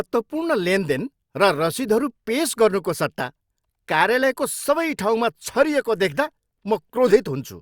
महत्त्वपूर्ण लेनदेन र रसिदहरू पेस गर्नुको सट्टा कार्यालयको सबै ठाउँमा छरिएको देख्दा म क्रोधित हुन्छु।